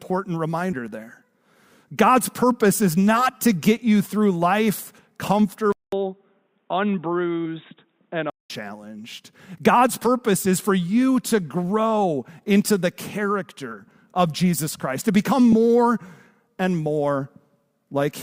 important reminder there. God's purpose is not to get you through life comfortable, unbruised, and unchallenged. God's purpose is for you to grow into the character of Jesus Christ, to become more and more like